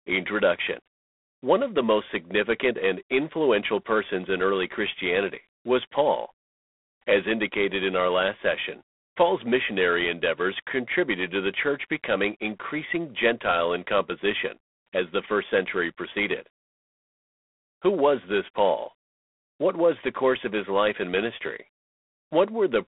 Introduction One of the most significant and influential persons in early Christianity was Paul. As indicated in our last session, Paul's missionary endeavors contributed to the church becoming increasing Gentile in composition as the first century proceeded. Who was this Paul? What was the course of his life and ministry? What were the